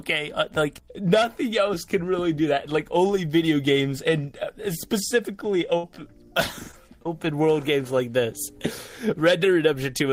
okay? Uh, like nothing else can really do that. Like only video games and uh, specifically open. open world games like this. Red Dead Redemption 2